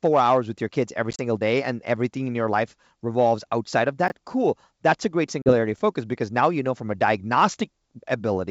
four hours with your kids every single day and everything in your life revolves outside of that, cool. That's a great singularity focus because now you know from a diagnostic ability,